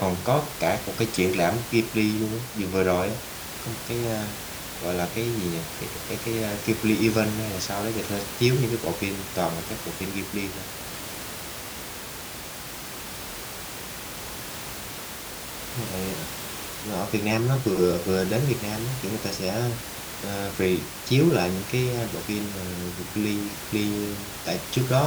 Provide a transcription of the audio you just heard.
còn có cả một cái triển lãm Ghibli luôn á vừa vừa rồi á có một cái à, gọi là cái gì nhỉ cái cái, cái à, Ghibli event hay là sao đấy người ta chiếu những cái bộ phim toàn là các bộ phim Ghibli thôi mà ở mà ở Việt Nam nó vừa vừa đến Việt Nam á kiểu người ta sẽ à, re chiếu lại những cái ờ, bộ phim mà Việt Ghibli, Ghibli ờ, tại trước đó